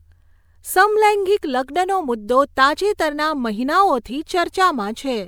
સમલૈંગિક લગ્નનો મુદ્દો તાજેતરના મહિનાઓથી ચર્ચામાં છે.